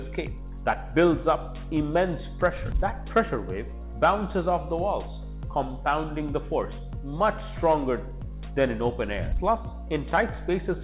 escape. That builds up immense pressure. That pressure wave bounces off the walls, compounding the force. Much stronger than in open air. Plus, in tight spaces